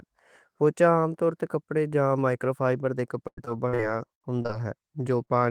عام طور تے کپڑے یا مائیکروفائبر والے کپڑے بنا ہوندا ہے، پانی